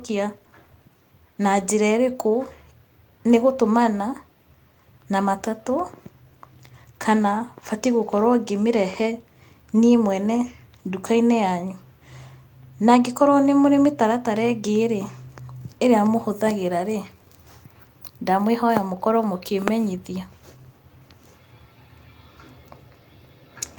na njĩra ĩrĩkũ? Nĩ gũtũmana na matatũ kana batiĩ gũkorwo ngĩmĩrehe niĩ mwene nduka-inĩ yanyu? Na angĩkorwo nĩ mũrĩ mĩtaratara ĩngĩ rĩ, ĩrĩa mũhũthagĩra rĩ, ndamwĩhoya mũkorwo mũkĩmenyithia.